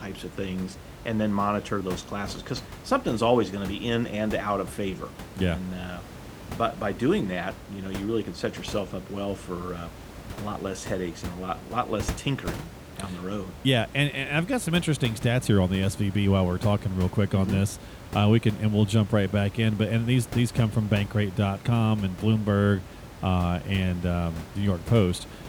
types of things, and then monitor those classes because something's always going to be in and out of favor. Yeah. And uh, but by doing that, you know, you really can set yourself up well for uh, a lot less headaches and a lot lot less tinkering down the road. Yeah, and, and I've got some interesting stats here on the SVB while we're talking real quick on mm-hmm. this. Uh, we can and we'll jump right back in, but and these these come from Bankrate.com and Bloomberg uh, and um, New York Post.